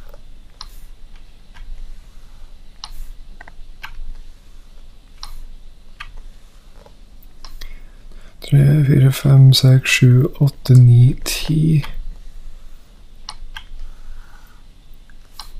Tre, fire, fem, seks, sju, åtte, ni, ti